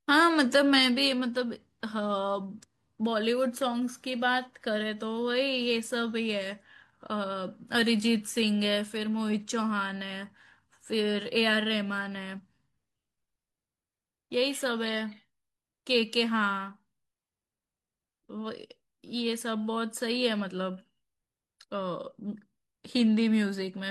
हाँ मतलब मैं भी मतलब हाँ, बॉलीवुड सॉन्ग्स की बात करें तो वही ये सब ही है अ, अरिजीत सिंह है फिर मोहित चौहान है फिर ए आर रहमान है यही सब है के के हाँ वो- ये सब बहुत सही है मतलब अ, हिंदी म्यूजिक में